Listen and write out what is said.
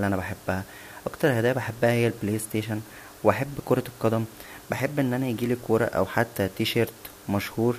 اللى انا بحبها اكتر هددايا بحبها هى البلاى ستيشن وبحب كرة القدم بحب ان انا يجيلى كوره او حتى تيشرت مشهور